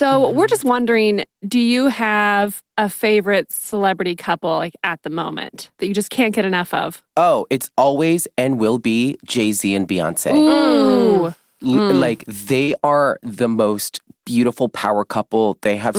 mm-hmm. we're just wondering: Do you have a favorite celebrity couple like at the moment that you just can't get enough of? Oh, it's always and will be Jay Z and Beyonce. Ooh. L- mm. Like they are the most beautiful power couple. They have mm.